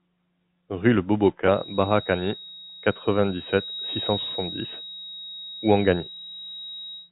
RLE BOBOKA - BARAKANI, quatre-vingt-dix-sept, six cent soixante-dix Ouangani